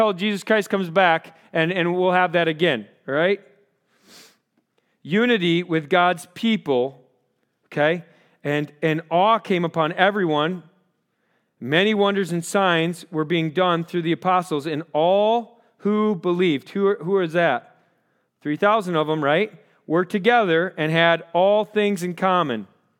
till Jesus Christ comes back, and and we'll have that again, right? Unity with God's people, okay, and and awe came upon everyone. Many wonders and signs were being done through the apostles, in all who believed. Who, who is that? 3,000 of them, right? Were together and had all things in common.